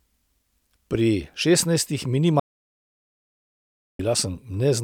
Pri šestnajstih mi ni bila sem